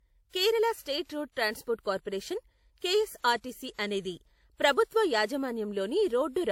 Kerala state road transport corporation, KSRTC అనేది ప్రభుత్వ యాజమాన్యంలోని రోడ్డు